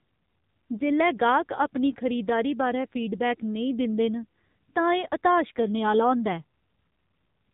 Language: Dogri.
जेल्लै गाह्क अपनी खरीददारी बारै फीडबैक नेईं दिंदे न तां एह् हताश करने आह्‌ला होंदा ऐ।